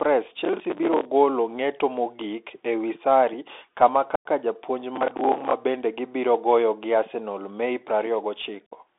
Chelsea biro golo ng'eto mogik ewi Sarri kama kaka japuonj maduong' ma bende gi biro go gi Arsenal Mei 29.